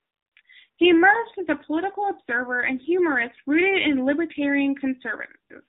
He emerged as a political observer and humorist rooted in libertarian conservatism.